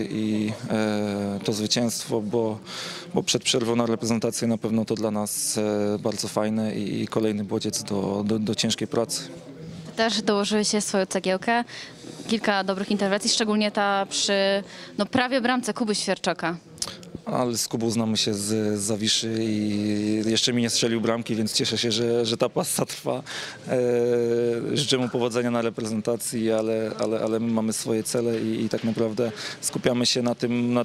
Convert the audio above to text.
i e, to zwycięstwo, bo, bo przed przerwą na reprezentację na pewno to dla nas e, bardzo fajne i, i kolejny bodziec do, do, do ciężkiej pracy też dołożyły się swoją cegiełkę. Kilka dobrych interwencji, szczególnie ta przy no, prawie bramce Kuby Świerczoka. Ale z Kubą znamy się z, Zawiszy i jeszcze mi nie strzelił bramki, więc cieszę się, że, że ta passa trwa. E, życzę mu powodzenia na reprezentacji, ale, ale, ale my mamy swoje cele i, i tak naprawdę skupiamy się na tym, na